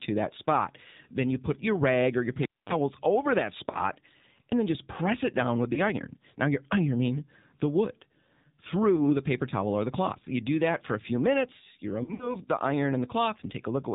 to that spot. Then you put your rag or your paper towels over that spot and then just press it down with the iron. Now you're ironing the wood through the paper towel or the cloth. You do that for a few minutes, you remove the iron and the cloth and take a look at